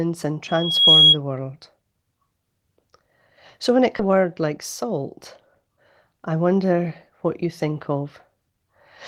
and transform the world. So, when it word like salt, I wonder what you think of.